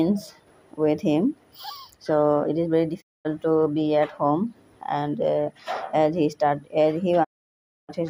against with him so it is very difficult to be at home and uh, as he start as he his